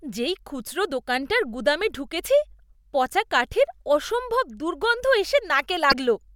যেই খুচরো দোকানটার গুদামে ঢুকেছি পচা কাঠের অসম্ভব দুর্গন্ধ এসে নাকে লাগল।